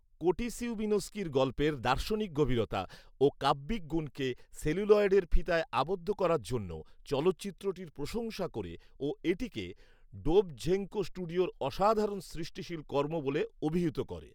কোটিসিউবিনস্কির গল্পের দার্শনিক গভীরতা ও কাব্যিক গুণকে সেলুলয়েডের ফিতায় আবদ্ধ করার জন্য চলচ্চিত্রটির প্রশংসা করে ও এটিকে ডোভঝেঙ্কো স্টুডিওর অসাধারণ সৃষ্টিশীল কর্ম বলে অভিহিত করে